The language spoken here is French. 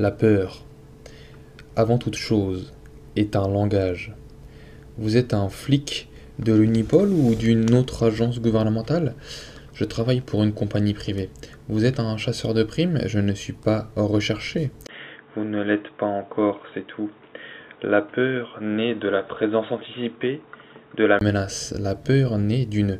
La peur, avant toute chose, est un langage. Vous êtes un flic de l'Unipol ou d'une autre agence gouvernementale je travaille pour une compagnie privée. Vous êtes un chasseur de primes, je ne suis pas recherché. Vous ne l'êtes pas encore, c'est tout. La peur naît de la présence anticipée de la menace. La peur naît d'une